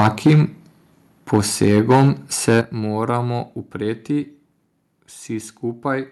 Takim posegom se moramo upreti, vsi skupaj,